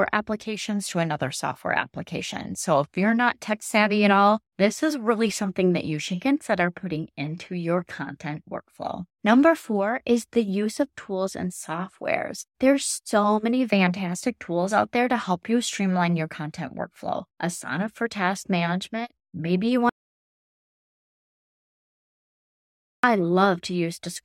applications to another software application. So, if you're not tech savvy at all, this is really something that you should consider putting into your content workflow. Number four is the use of tools and softwares. There's so many fantastic tools out there to help you streamline your content workflow. Asana for task management, Maybe you want I love to use Descript